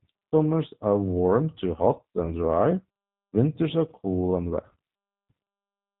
Summers are warm to hot and dry, winters are cool and wet.